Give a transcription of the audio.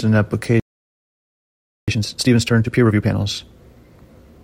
and applications Stevens turned to peer review panels.